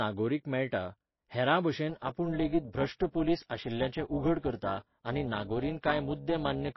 नागोरीक मेळटा, हेरां भशेन आपुण लेगीत भ्रश्ट पोलीस आशिल्ल्याचें उघड करता आनी नागोरीन कांय मुद्दे मान्य